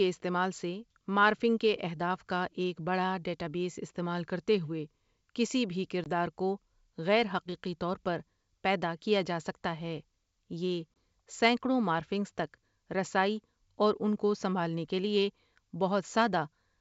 کے استعمال سے، مارفنگ کے اہداف کا ایک بڑا ڈیٹابیس استعمال کرتے ہوئے کسی بھی کردار کو غیر حقیقی طور پر پیدا کیا جاسکتا ہے یہ سینکڑوں مارفںگز تک رسائی اور ان کو سمبالنے کے لیے بہت سادہ